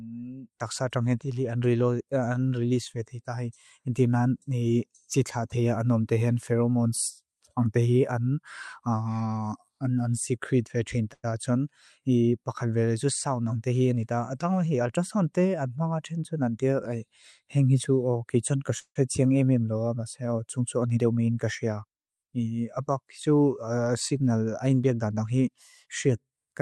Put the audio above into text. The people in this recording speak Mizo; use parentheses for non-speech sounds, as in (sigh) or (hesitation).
an taxa rongte hei. Li an rilo, an release ve te ta hei. Intima ni tsi tla te hea. An omte hean. Pheromones. Ang te hei. An, (hesitation) an, an secret ve tse nda txon. I pakal ve le ju sawn. Ang te hei. Ni ta. Atong hei. Al tsa sawn te. At monga tse ndzun. Ang te hei. Heeng hi tsu o. Ki tsun kaxe tsiang imim lo. Mas heo. Tsun tsu an hidew min kaxea. I. Apak hi tsu. Signal. Ain bia nda. Nang hi. Siat.